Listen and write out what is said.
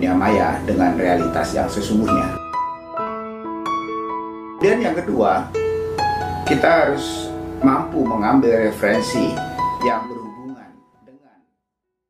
dunia maya dengan realitas yang sesungguhnya. Dan yang kedua, kita harus mampu mengambil referensi yang berhubungan dengan